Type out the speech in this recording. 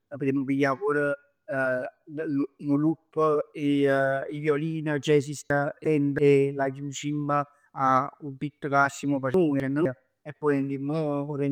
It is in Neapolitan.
putimm piglià pur nu loop e 'e violin già esistent e 'o riducimm 'o beat ca stamm facenn nuje. E poj 'o rendimm